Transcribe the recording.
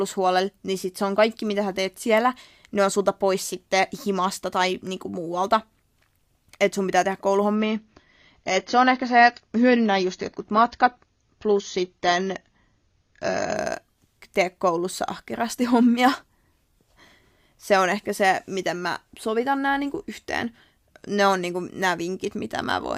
huolella, niin sit se on kaikki, mitä sä teet siellä, ne on sulta pois sitten himasta tai niin kuin muualta. Että sun pitää tehdä kouluhommia. Et se on ehkä se, että hyödynnä just jotkut matkat, plus sitten öö, tee koulussa ahkerasti hommia. Se on ehkä se, miten mä sovitan nämä niinku yhteen. Ne on niinku nämä vinkit, mitä mä voin